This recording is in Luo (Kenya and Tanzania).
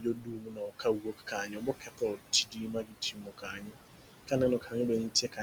dung'no kawuok kanyo. Boketho tijgi magitimo kanyo. Kaneno kanyo be nitie